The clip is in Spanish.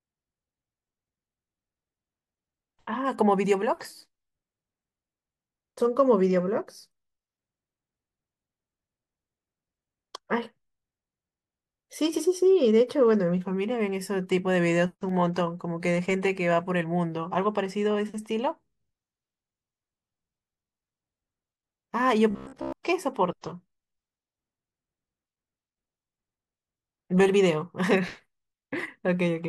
Ah, ¿como videoblogs? ¿Son como videoblogs? Ay, sí, sí, sí, sí. De hecho, bueno, en mi familia ven ese tipo de videos un montón, como que de gente que va por el mundo. ¿Algo parecido a ese estilo? Ah, ¿y Oporto? ¿Qué es Oporto? Ver video. Ok,